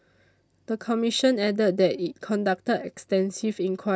the commission added that it conducted extensive inquiries